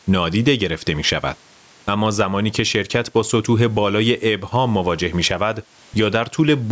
نادیده گرفته می شود. اما زمانی که شرکت با سطوح بالای ابهام مواجه می شود یا در طول